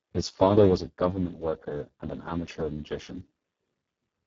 His father was a government worker and an amateur magician.